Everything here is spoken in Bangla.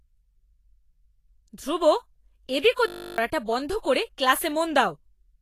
ধ্রুব, এদিক ওদিক করাটা বন্ধ করে ক্লাসে মন দাও!